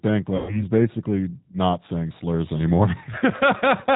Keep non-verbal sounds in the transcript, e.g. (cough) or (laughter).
think. Like basically not saying slurs anymore. (laughs)